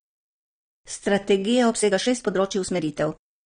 Strategija obsega šest področij usmeritev.